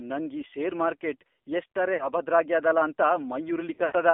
ನಂಗ್ ಈ share market ಎಷ್ಟರೆ ಅಭದ್ರಾಗ್ಯಾದಲಾ ಅಂತ ಮೈಯುರಿಲಿಕತ್ತದ.